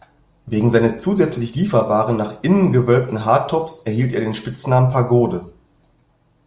Wegen seines zusätzlich lieferbaren, nach innen gewölbten Hardtops erhielt er den Spitznamen Pagode.